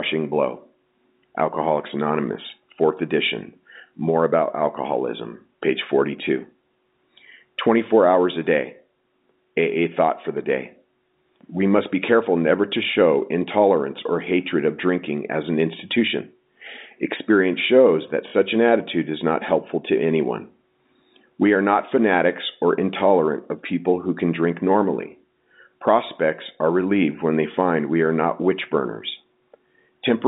crushing blow. Alcoholics Anonymous, 4th edition. More about alcoholism, page 42. 24 hours a day. AA thought for the day we must be careful never to show intolerance or hatred of drinking as an institution. Experience shows that such an attitude is not helpful to anyone. We are not fanatics or intolerant of people who can drink normally. Prospects are relieved when they find we are not witch burners. Temperate